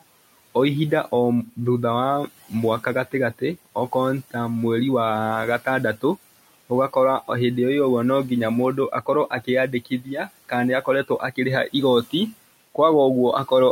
o ihinda thutha wa mwaka gatagatĩ okorwo nĩ ta mweri wa gatandatũ,. Ũgakora hĩndĩ ĩyo ũguo no nginya mũndũ akorwo akĩyandĩkithia kana nĩ akoretwo akĩrĩha igoti kwaga ũguo akorwo